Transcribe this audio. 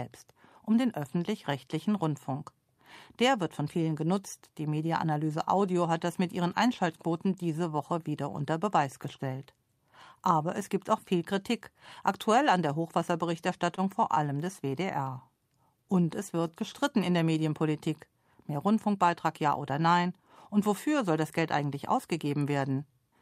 selbst, um den öffentlich-rechtlichen Rundfunk. Der wird von vielen genutzt. Die Mediaanalyse Audio hat das mit ihren Einschaltquoten diese Woche wieder unter Beweis gestellt. Aber es gibt auch viel Kritik, aktuell an der Hochwasserberichterstattung vor allem des WDR. Und es wird gestritten in der Medienpolitik. Mehr Rundfunkbeitrag ja oder nein? Und wofür soll das Geld eigentlich ausgegeben werden?